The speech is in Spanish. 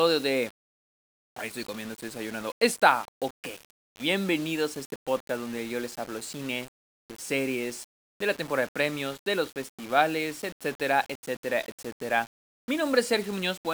de... Ahí estoy comiendo, estoy desayunando. Está ok. Bienvenidos a este podcast donde yo les hablo de cine, de series, de la temporada de premios, de los festivales, etcétera, etcétera, etcétera. Mi nombre es Sergio Muñoz. Pueden